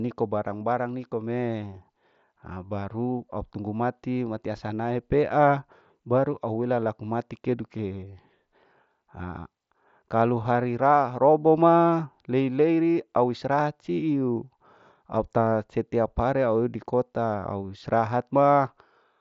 niko barang barang nikome, aa baru au tunggu mati mati asanae pea bau au wela laku mati keduke, aa kalau hari ra robo ma lei leiri au strahat siu au ta setiap hari au eu dikota au strahat ma